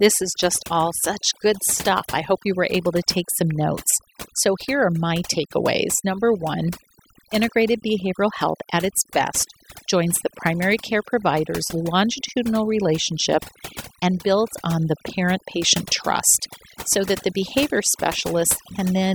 This is just all such good stuff. I hope you were able to take some notes. So, here are my takeaways. Number one, integrated behavioral health at its best joins the primary care provider's longitudinal relationship and builds on the parent patient trust so that the behavior specialist can then